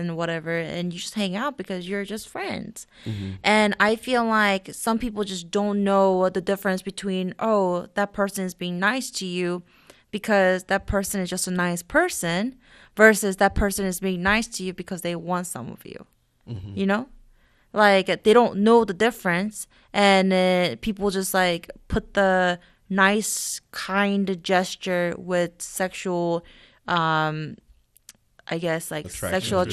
and whatever, and you just hang out because you're just friends. Mm-hmm. And I feel like some people just don't know the difference between, oh, that person is being nice to you because that person is just a nice person versus that person is being nice to you because they want some of you, mm-hmm. you know? like they don't know the difference and uh, people just like put the nice kind gesture with sexual um I guess like attraction. sexual